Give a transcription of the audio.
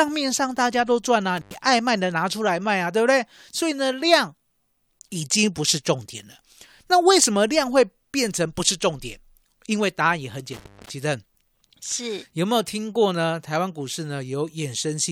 账面上大家都赚啊，爱卖的拿出来卖啊，对不对？所以呢，量已经不是重点了。那为什么量会变成不是重点？因为答案也很简其实是有没有听过呢？台湾股市呢有衍生性